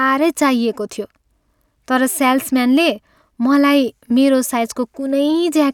साह्रै चाहिएको थियो तर सेल्सम्यानले मलाई मेरो साइजको कुनै